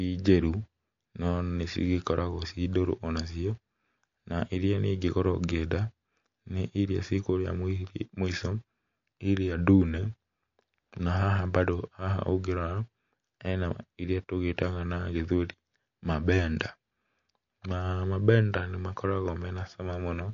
ti njĩru, no nĩcigĩkoragwo ciĩ ndũrũ onacio. Na, iria niĩ ingĩkorwo ngĩenda, nĩ iria ciĩ kũrĩa mũcio, iria ndune, na haha bado haha ũngĩrora hena iria tũgĩtaga na Gĩthweli mabenda. Mabenda nĩmakoragwo mena cama mũno